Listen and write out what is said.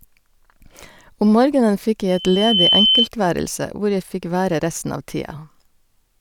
Om morgenen fikk jeg et ledig enkeltværelse hvor jeg fikk være resten av tida.